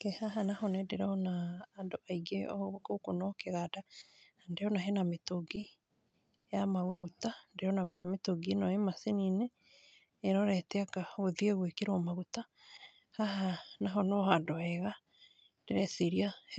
Haha naho nĩ ndĩrona andũ aingĩ gũkũ no kĩganda, ndĩrona hena mĩtũngi ya maguta, ndĩrona mĩtũngi ĩno ĩ macini-inĩ, ĩrorete anga gũthiĩ gwĩkĩrwo maguta, haha naho no handũ hega, ndereciria